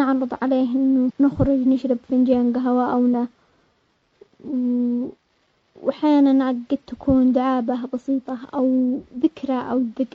اعرض عليه انه نخرج نشرب فنجان قهوة او واحيانا تكون دعابة بسيطة او ذكرى او